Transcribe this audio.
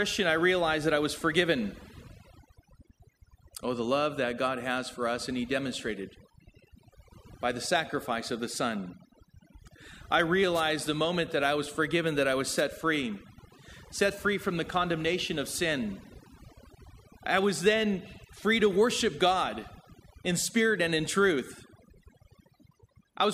Christian, I realized that I was forgiven. Oh, the love that God has for us, and He demonstrated by the sacrifice of the Son. I realized the moment that I was forgiven that I was set free, set free from the condemnation of sin. I was then free to worship God in spirit and in truth. I was